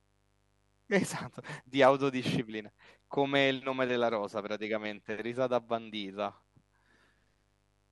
Esatto, di autodisciplina, come il nome della rosa praticamente, risata bandita.